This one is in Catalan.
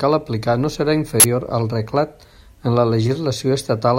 cal aplicar no serà inferior al reglat en la legislació estatal